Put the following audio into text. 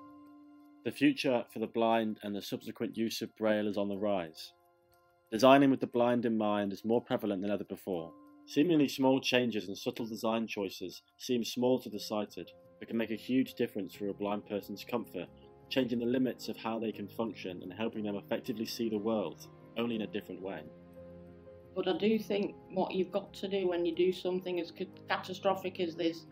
The future for the blind and the subsequent use of Braille is on the rise. Designing with the blind in mind is more prevalent than ever before. Seemingly small changes and subtle design choices seem small to the sighted, but can make a huge difference for a blind person's comfort, changing the limits of how they can function and helping them effectively see the world only in a different way. But I do think what you've got to do when you do something as catastrophic as this,